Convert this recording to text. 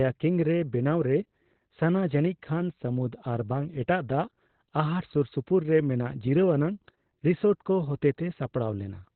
ᱠᱟᱭᱟᱠᱤᱝᱼᱨᱮ ᱵᱮᱱᱟᱣᱨᱮ ᱥᱟᱱᱟ ᱡᱟᱹᱱᱤᱡᱠᱷᱟᱱ ᱥᱟᱢᱩᱫ ᱟᱨᱵᱟᱝ ᱮᱴᱟᱜ ᱫᱟᱜᱽᱼᱟᱦᱟᱨ ᱥᱩᱨᱥᱩᱯᱩᱨ ᱨᱮ ᱢᱮᱱᱟᱜ ᱡᱤᱨᱟᱹᱣ ᱟᱱᱟᱜ ᱨᱤᱥᱳᱨᱴ ᱠᱚ ᱦᱚᱛᱮᱛᱮ ᱥᱟᱯᱲᱟᱣ ᱞᱮᱱᱟ ᱾